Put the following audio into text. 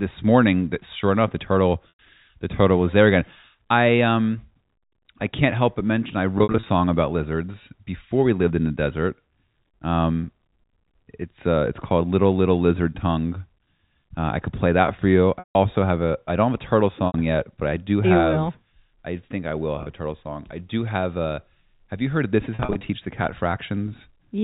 this morning, that sure enough, the turtle the turtle was there again. I um I can't help but mention I wrote a song about lizards before we lived in the desert. Um, it's uh, it's called Little Little Lizard Tongue. Uh, I could play that for you. also have a. I don't have a turtle song yet, but I do have. I think I will have a turtle song. I do have a. Have you heard of This Is How We Teach the Cat Fractions?